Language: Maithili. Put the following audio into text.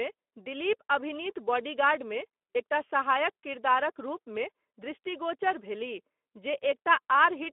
दिलीप अभिनीत बॉडीगार्डमे एकटा सहायक किरदारक रूपमे दृष्टिगोचर भेलीह, जे एकटा आर हिट